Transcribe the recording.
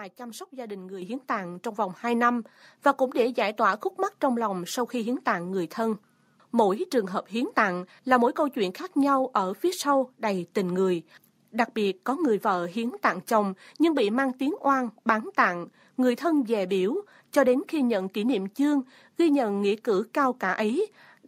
chăm sóc gia đình người hiến tạng trong vòng 2 năm và cũng để giải tỏa khúc mắc trong lòng sau khi hiến tạng người thân mỗi trường hợp hiến tặng là mỗi câu chuyện khác nhau ở phía sau đầy tình người. Đặc biệt có người vợ hiến tặng chồng nhưng bị mang tiếng oan, bán tặng, người thân dè biểu, cho đến khi nhận kỷ niệm chương, ghi nhận nghĩa cử cao cả ấy,